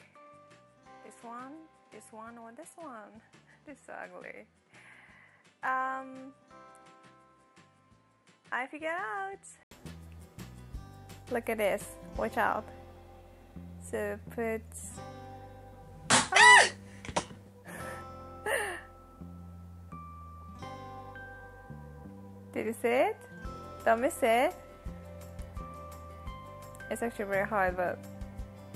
This one, this one, or this one? this ugly. Um, I figured out. Look at this. Watch out. So put. Did you see it? Don't miss it. It's actually very hard, but